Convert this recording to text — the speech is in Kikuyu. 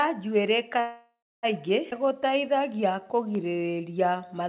njuĩrĩ kaingĩ gũteithagia kũgirĩrĩria